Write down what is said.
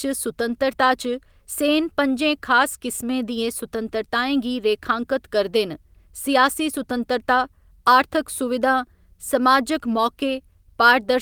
च सुतंतरता च, सेन पं'जें खास किसमें दियें सुतंतरताएं गी रेखांकत करदे न, सियासी सुतंतरता, आर्थिक सुविधां, समाजक मौके, पारदर्शता